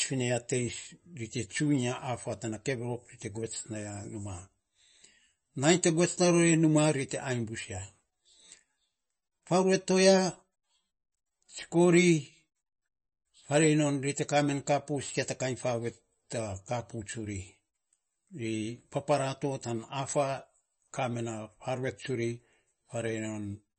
fina ya teis, ri te jiuu iny a affa tana kererok. Ri te govets na ya numa. Nai te govets narori numa ri te ainy bus ya. Faaruet to ya tsiko ri faarei non ri te ka me kapu sikia ta ka iny faaruet kapu tsuri. Ri papara to tan affa, kame na faaruet tsuri faarei non